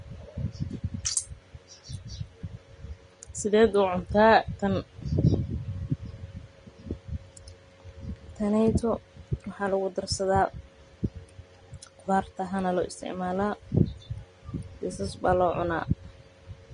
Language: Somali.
Sideed ucuntaa tan waxaa lagu darsadaa baar ahaan ayaa loo isticmaala.